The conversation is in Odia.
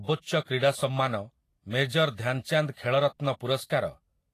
ସର୍ବୋଚ୍ଚ କ୍ରୀଡ଼ା ସମ୍ମାନ 'ମେଜର୍ ଧ୍ୟାନ୍‌ଚାନ୍ଦ୍ ଖେଳରତ୍ନ ପୁରସ୍କାର'